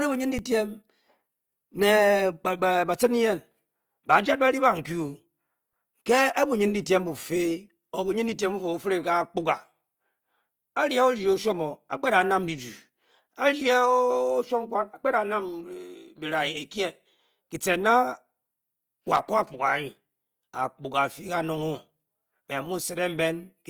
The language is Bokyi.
bunindidyme ne-ba-cin yen báá-jat ban ban-kùú kie e-bunindidyme bu'fé o-bunindidyme bufere ké akpuga o-jyi ochwom-o a'kpet. a nam diim. a'kpet a'byráá ékyé kyi cin-na wo a'koō akpuga anyi. akpuga afi kanong-o me'mu ce'n'ng bên